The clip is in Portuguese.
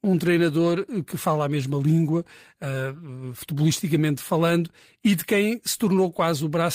um treinador que fala a mesma língua, uh, futebolisticamente falando, e de quem se tornou quase o braço